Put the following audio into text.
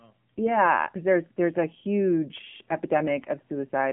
yeah, because there's there's a huge epidemic of suicide